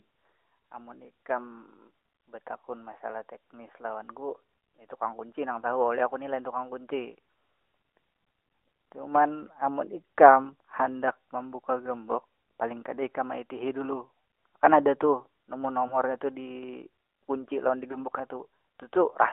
amun ikam batakun masalah teknis lawanku nih tukang kunci nang tahu oleh aku ni lain tukang kunci cuman amun ikam handak mambuka gembok paling kada ikam maitihi dulu kan ada tuh nomor nomornya tu di kunci lawan digemboknya tu tu tu